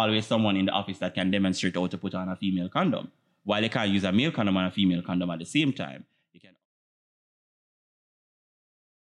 always someone in the office that can demonstrate how to put on a female condom. While they can't use a male condom and a female condom at the same time, you can also um, use a female condom,